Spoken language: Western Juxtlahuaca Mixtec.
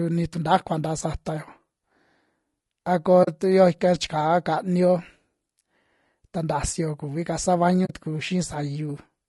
suni tuntakua ntaa satao, a koo tu yo ika chikaa kani'o, ta ntasio kuvi kasao vañu tuku xii sayu